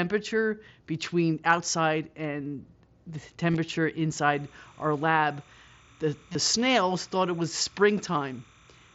temperature between outside and the temperature inside our lab, the, the snails thought it was springtime